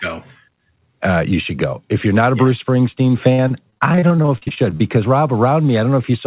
go. Uh, you should go. If you're not a yeah. Bruce Springsteen fan, I don't know if you should because Rob, around me, I don't know if you saw